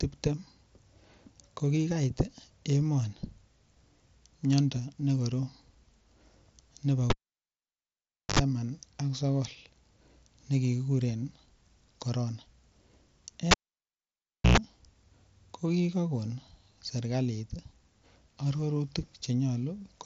tibtem ko kikait emani mnyando nekorom nebo Tama ak sokol ,nekikikuren corona ko kikakon serikalit arorutik chenyalu